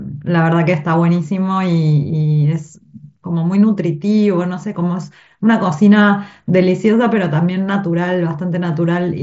la verdad que está buenísimo y, y es como muy nutritivo, no sé, como es una cocina deliciosa, pero también natural, bastante natural. Y